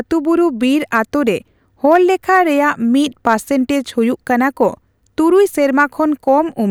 ᱵᱤᱨ ᱟᱛᱳᱨᱮ ᱦᱚᱲ ᱞᱮᱠᱷᱟ ᱨᱮᱭᱟᱜ ᱢᱤᱛ ᱯᱟᱨᱥᱮᱱᱴᱮᱡ ᱦᱩᱭᱩᱜ ᱠᱟᱱᱟ ᱠᱚ ᱛᱩᱨᱩᱭ ᱥᱮᱨᱢᱟ ᱠᱷᱚᱱ ᱠᱚᱢ